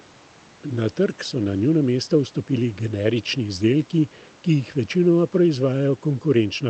Na trg so na njuno mesto vstopili generični izdelki, ki jih večinoma proizvajajo konkurenčna